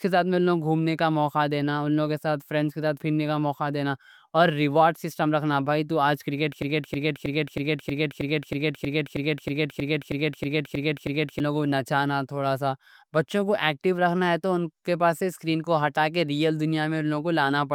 کے ساتھ میں ان لوگ گھومنے کا موقع دینا، ان لوگ کے ساتھ فرینڈز کے ساتھ پھرنے کا موقع دینا۔ اور ریوارڈ سسٹم رکھنا، بھائی، تو آج کرکٹ کھیل لوگوں کو نچانا۔ تھوڑا سا بچوں کو ایکٹیوٹیز رکھنا ہے۔ تو ان کے پاس سکرین کو ہٹا کے ریال دنیا میں ان لوگوں کو لانا